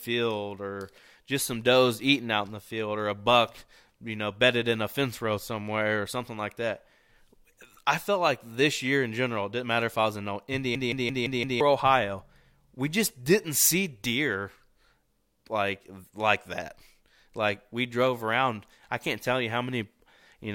field, or just some does eating out in the field, or a buck, you know, bedded in a fence row somewhere, or something like that. I felt like this year in general, it didn't matter if I was in Indiana Ohio, we just didn't see deer like like that. Like we drove around, I can't tell you how many, you